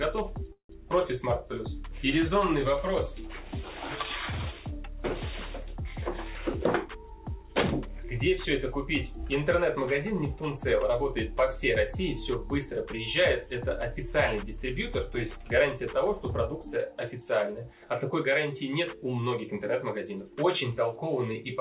готов, профи Smart Plus. И резонный вопрос. Где все это купить? Интернет-магазин Нептун Сел работает по всей России, все быстро приезжает. Это официальный дистрибьютор, то есть гарантия того, что продукция официальная. А такой гарантии нет у многих интернет-магазинов. Очень толкованные и